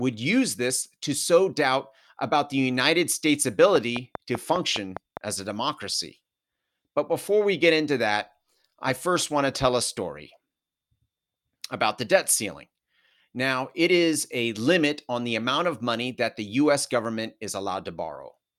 would use this to sow doubt about the United States' ability to function as a democracy. But before we get into that, I first want to tell a story about the debt ceiling. Now, it is a limit on the amount of money that the US government is allowed to borrow.